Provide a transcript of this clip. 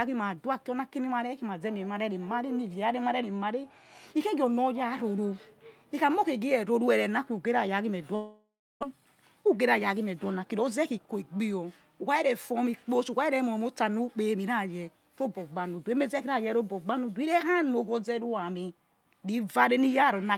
madua aki ona aki ni ma re khi ma mu̱ eh mi ma rerem-are ikhei ghi onoṟ ya ro̱ro̱ ikhamor khe ghie ro̱ro̱ ere na akhue uge raya ghimedu or na aki ruze̱ khi ikuhegbe y oṟ who kha re moi motsa nu̱ kpeme iragei deẖ ro̱obo̱ gbanu du̱ emeze he ye̱ robor gba nudu he̱ re ha na omoze roha meh ri̱ va̱re̱ ne̱ ra roni